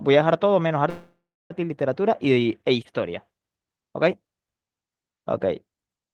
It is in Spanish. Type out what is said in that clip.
voy a dejar todo menos arte y literatura y, e historia. ¿Ok? Ok,